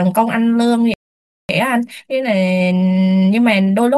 làm công ăn lương vậy á anh. Thế là nhưng mà đôi lúc